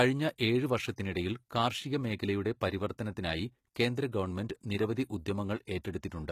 കഴിഞ്ഞ ഏഴ് വർഷത്തിനിടയിൽ, കാർഷിക മേഖലയുടെ പരിവർത്തനത്തിനായി കേന്ദ്ര ഗവൺമെന്റ് നിരവധി ഉദ്യമങ്ങൾ ഏറ്റെടുത്തിട്ടുണ്ട്.